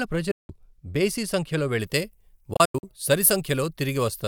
ప్రజలు బేసి సంఖ్యలో వెళితే, వారు సరి సంఖ్యలో తిరిగి వస్తారు.